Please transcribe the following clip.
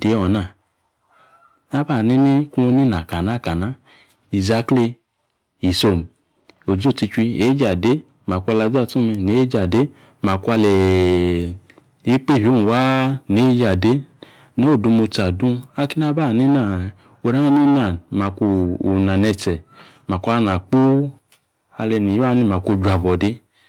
eeyi ona na ba ninkung inana kana kana izaklee isom, ozotsichwi aeje ade makwa ala zatsung neeje ade makwa alii ikpifio ong waa neeje ade no odemotsi adung aki eni aba nina oruna nena makwo ona netse makwa ali na kpuu aleni iywa ni makwo ojwabuode